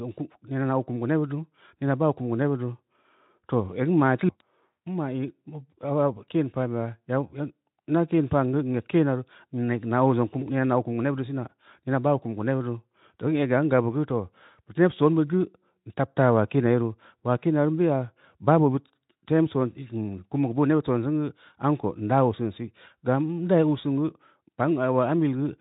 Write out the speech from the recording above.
zong kum, nyeg na’o kum keu nebbid duu, neen baaoo kum geu nebbid duu to egn ma, n ma’i bob iba keen pa’n beya yan n na keen pa’n jeu n eg keena re n eg na’o zong kum neena na’o kum geu nebbid sina neen baa oo kum geu nebbid duu, too n egga n gabbu geu too keen soon hid geu, n tab taa ulaa keena year ulaa keena reu n beuya baaba bid tem son hmm, kum bu boo nebbid sinsin geu amko n daa co sim si, gam n dayi oosin geu, ba’n auulai am yil geu